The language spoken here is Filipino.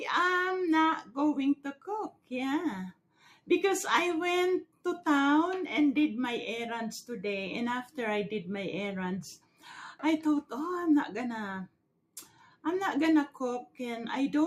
am not going to cook. Yeah. Because I went to town and did my errands today. And after I did my errands, I thought, oh, I'm not gonna I'm not gonna cook and I don't